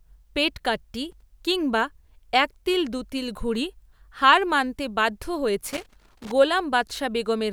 পেটকাট্টি কিংবা, একতিলদুতিল ঘুড়ি, হার মানতে বাধ্য হয়েছে, গোলাম বাদশা বেগমএর